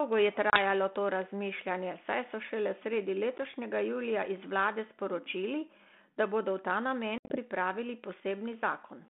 Dolgo je trajalo to razmišljanje, saj so šele sredi letošnjega julija iz vlade sporočili, da bodo v ta namen pripravili posebni zakon.